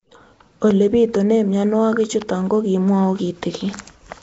Ole pitune mionwek chutok ko kimwau kitig'�n